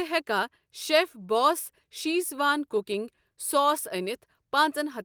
بہٕٕ ہٮ۪کا chef boss Schezwan cooking sauce أنِتھ پانٛژ ن